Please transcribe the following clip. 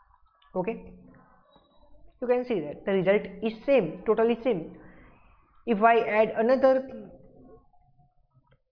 okay you can see that the result is same totally same if I add another